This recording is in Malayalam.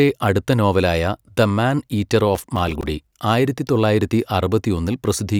അടുത്ത നോവലായ 'the man eater of Malgudi' ആയിരത്തി തൊള്ളായിരത്തി അറുപത്തിയൊന്നിൽ